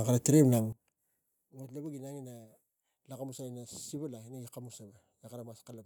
kara tarai ot lava gi inang lakamus sai ina ot lai gi kamus lava. Kara mas kalapang